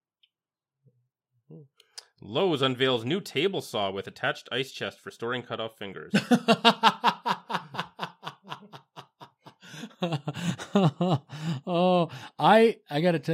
Lowe's unveils new table saw with attached ice chest for storing cut off fingers. oh, I I got to tell